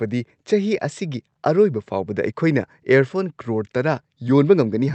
ꯆꯍꯤ ꯑꯁꯤꯒꯤ ꯑꯔꯣꯏꯕ ꯐꯥꯎꯕꯗ ꯑꯩꯈꯣꯏꯅ ꯏꯌꯔꯐꯣꯟ ꯀꯔꯣꯔ ꯱꯰ ꯌꯣꯟꯕ ꯉꯝꯒꯅꯤ